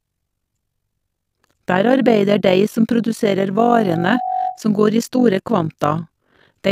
Der arbeider dei som produserer varene som går i store kvanta,